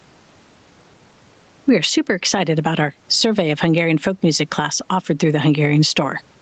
We are super excited about our survey of Hungarian folk music class offered through the Hungarian store,